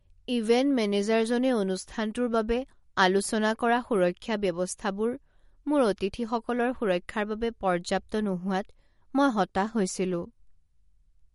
Event মেনেজাৰজনে অনুষ্ঠানটোৰ বাবে আলোচনা কৰা সুৰক্ষা ব্যৱস্থাবোৰ মোৰ অতিথিসকলৰ সুৰক্ষাৰ বাবে পৰ্যাপ্ত নোহোৱাত মই হতাশ হৈছিলো।